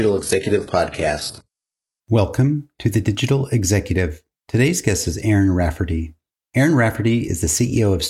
Executive Podcast. Welcome to the Digital Executive. Today's guest is Aaron Rafferty. Aaron Rafferty is the CEO of